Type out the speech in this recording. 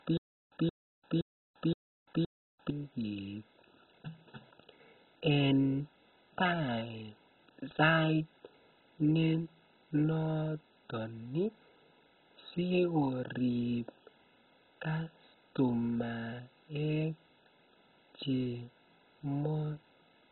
mosiket en time sait ne noton sikorib customaek chemoche